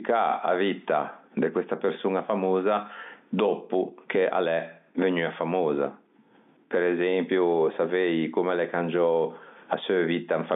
a vitta de questa persoña famosa, dòppo che a l'é vegnua famosa, presempio savei comme l'é cangiou a seu vitta in